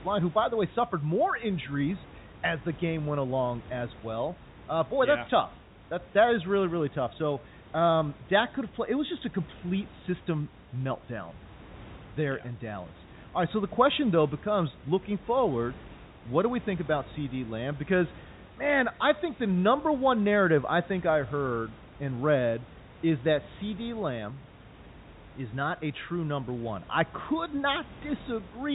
line, who, by the way, suffered more injuries as the game went along as well. Uh, boy, yeah. that's tough. That's that is really really tough. So um, Dak could have played. It was just a complete system meltdown there yeah. in Dallas. All right. So the question though becomes: looking forward, what do we think about CeeDee Lamb? Because Man, I think the number one narrative I think I heard and read is that CeeDee Lamb is not a true number one. I could not disagree